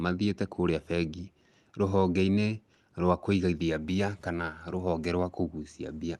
mathiĩte kũrĩa bengi rũhonge-inĩ rwa kũigithia mbia kana rũhonge rwa kũgucia mbia.